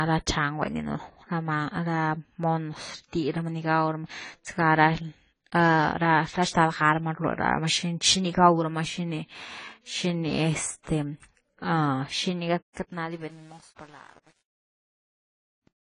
chang’we ni nú rara many, ra monos, rgil rama ni gaw rama, zega ra-ra xtad ga rama rlui lá rama xini-xini gaw rama xini-xini este xini queity ná di venenos par lá rama xini.